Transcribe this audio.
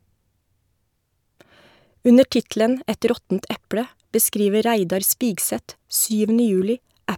Under tittelen "Et råttent eple" beskriver Reidar Spigseth 7. juli